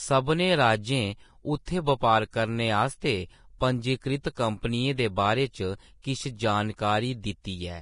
सभनें राज्यें उत्थै बपार करने आस्तै पंजीकृत कंपनियें दे बारे च किश जानकारी दित्ती ऐ।